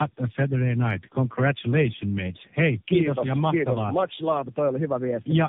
a Saturday Night. Congratulations, mates. Hei, kiitos, kiitos ja mahtavaa. Kiitos, much love. Toi oli hyvä viesti. Ja